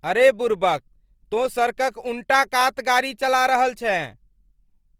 अरे बुड़बक। तौं सड़कक उनटा कात गाड़ी चला रहल छेँ।